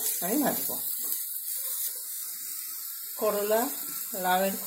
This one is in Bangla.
আমি ভাজবো করলা লাউয়ের